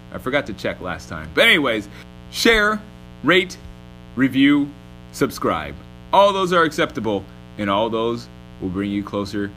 I forgot to check last time. But, anyways, share, rate, review, subscribe. All those are acceptable, and all those will bring you closer